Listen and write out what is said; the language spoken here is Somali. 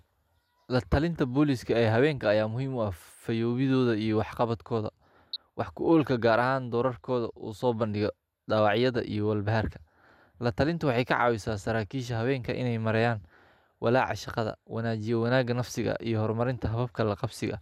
La-talinta booliiska oo haweeneydu ayaa muhiim u ah fayo-welgooda iyo waax qabadkooda, waax ku oggolkooda, gaar ahaan waax qabadkooda la soo bandhigo dhibaatooyinka iyo walbahaarka. La-talintu waxay ka caawisaa saraakiisha haweenka in ay marayaan walbahaarka shaqada, wanaajiso wanaagga nafsiga iyo horumarinta hababka la-qabsiga.